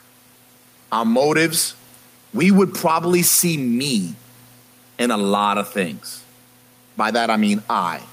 our motives, we would probably see me in a lot of things. By that I mean I,